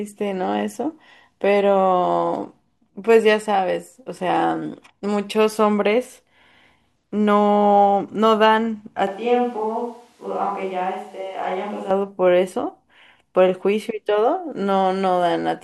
existe, ¿no? Eso. Pero, pues ya sabes, o sea, muchos hombres. no, no dan a tiempo, o- aunque ya este, hayan pasado por eso, por el juicio y todo, no, no dan a